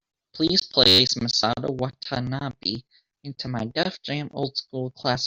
Please place Misato Watanabe onto my Def Jam Old School Classics